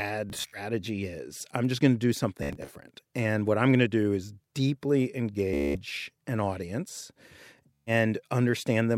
ad strategy is. I'm just going to do something different. And what I'm going to do is deeply engage an audience and understand